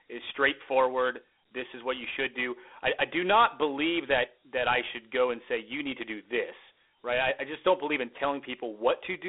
is straightforward. This is what you should do. I, I do not believe that that I should go and say you need to do this right? I, I just don't believe in telling people what to